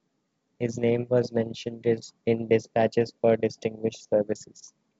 His name was mentioned in dispatches for distinguished services.